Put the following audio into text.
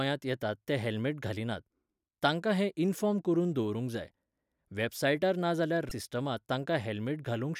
गोंयांत येतात ते हेल्मेट घालिनात. तांकांं हें इन्फोर्म करून दवरूंक जाय. वॅबसायटार ना जाल्यार सिस्टमांत तांकां हेल्मेट घालूंक